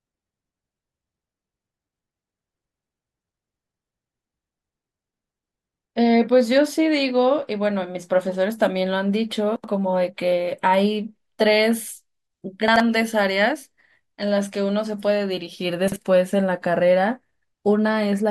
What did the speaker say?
Eh, pues yo sí digo, y bueno, mis profesores también lo han dicho, como de que hay tres grandes áreas en las que uno se puede dirigir después en la carrera. Una es la